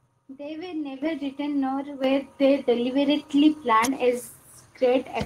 They were never written; nor were they deliberately planned as great